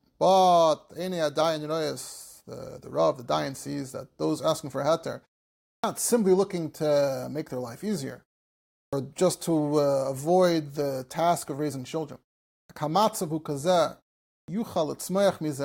But any adayin yinoyas, the the rav, the dayan sees that those asking for hatter not simply looking to make their life easier, or just to uh, avoid the task of raising children. yuchal